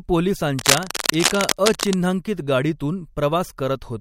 पोलिसांच्या एका अचिन्हांकित गाडीतून प्रवास करत